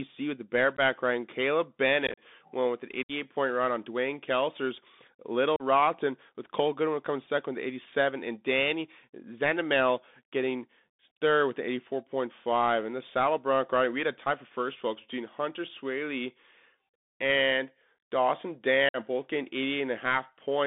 BC with the bareback riding. Caleb Bennett won with an 88 point run on Duane Kesler's. Little Rotten with Cole Goodwin coming second with 87. And Danny Zenamel getting third with the 84.5. And the saddle bronc riding, we had a tie for first, folks, between Hunter Swaley and – Dawson Dam both gained 88 and a half points